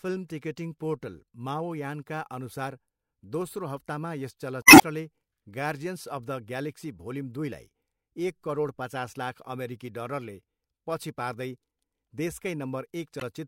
film ticketing portal माओयानका अनुसार दोस्रो हप्तामा यस चलचित्रले Guardians of the Galaxy volume, दुईलाई एक करोड पचास लाख अमेरिकी डलरले पछि पार्दै देशकै नम्बर एक चलचित्रका